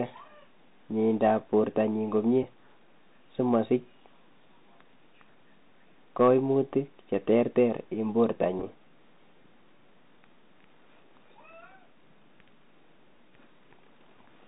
mnyeidab bortanyin komnye simosich koimutik cheterter en bortanyin